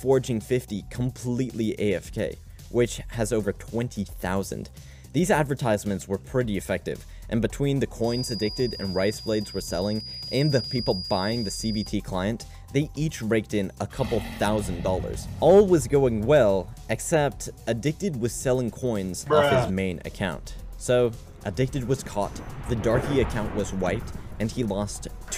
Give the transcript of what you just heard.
Foraging 50 completely AFK, which has over 20,000. These advertisements were pretty effective, and between the coins addicted and rice blades were selling, and the people buying the CBT client, they each raked in a couple thousand dollars. All was going well, except addicted was selling coins Bruh. off his main account. So, Addicted was caught, the Darky account was wiped, and he lost